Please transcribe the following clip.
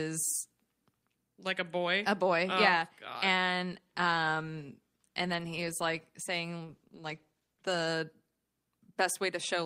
his like a boy, a boy, oh, yeah, God. and um, and then he was like saying like the best way to show